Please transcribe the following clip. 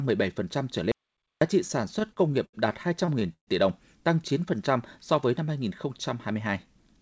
17% trở lên, trị sản xuất công nghiệp đạt 200.000 tỷ đồng, tăng 9% so với năm 2022.